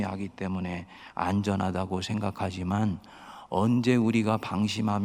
하기 때문에 안전하다고 생각하지만 언제 우리가 방심하면